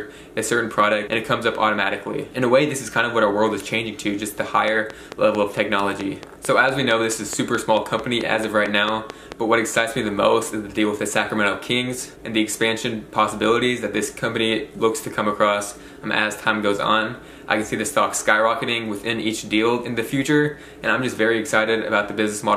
a certain product and it comes up automatically? In a way, this is kind of what our world is changing to, just the higher level of technology. So as we know, this is a super small company as of right now, but what excites me the most is the deal with the Sacramento Kings and the expansion possibilities that this company looks to come across um, as time goes on. I can see the stock skyrocketing within each deal in the future, and I'm just very excited about the business model